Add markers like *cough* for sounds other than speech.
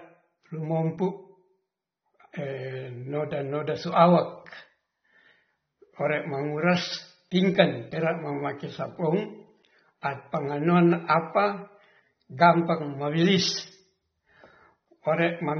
rumompu *hesitation* noda-noda suawok ore manguras pingkan tera mamake sabong ap panganona apa dampak mawilis ore